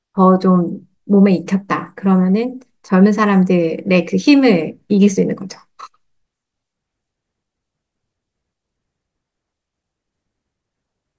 더 좀 몸에 익혔다. 그러면은 젊은 사람들의 그 힘을 이길 수 있는 거죠.